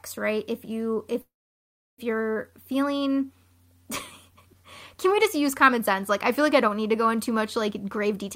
right? If you if you're feeling Can we just use common sense? Like I feel like I don't need to go into too much like grave detail